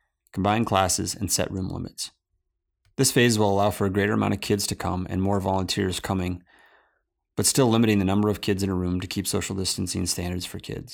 Combine classes and set room limits. This phase will allow for a greater amount of kids to come and more volunteers coming, but still limiting the number of kids in a room to keep social distancing standards for kids.